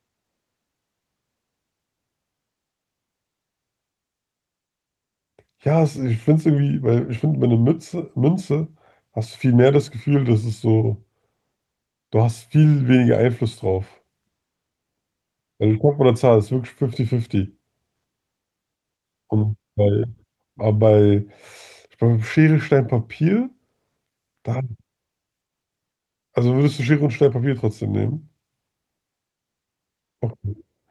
ja, es, ich finde es irgendwie, weil ich finde, mit einer Mütze, Münze hast du viel mehr das Gefühl, dass es so, du hast viel weniger Einfluss drauf. Weil du kommst mit einer Zahl, es ist wirklich 50-50. Und bei, aber bei, ich glaube, Schere, Stein, Papier, da, also würdest du Schere und Stein, Papier trotzdem nehmen? Okay.